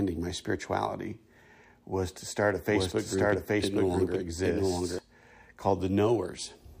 my spirituality was to start a Facebook group, it, no longer exists, called The Knowers.